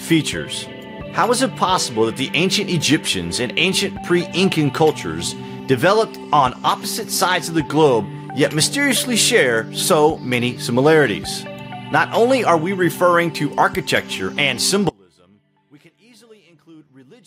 features. How is it possible that the ancient Egyptians and ancient pre-Incan cultures developed on opposite sides of the globe yet mysteriously share so many similarities. Not only are we referring to architecture and symbolism, religion